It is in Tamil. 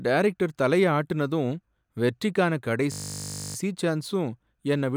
டரக்டர் தலையை ஆட்டுனதும் வெற்றிக்கான கடைசி சான்ஸும் என்ன